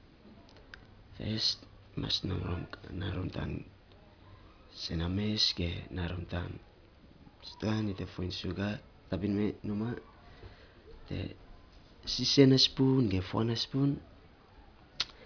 sen na mes ge naa rom tan stoa nyi te foiny suga, tabin men numaa te sen na spon ge fuan na spon